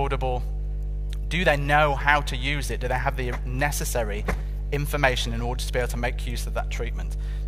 affordable? Do they know how to use it? Do they have the necessary information in order to be able to make use of that treatment?